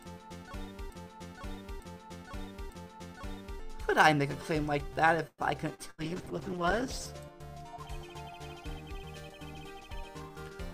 Could I make a claim like that if I couldn't tell you what the weapon was?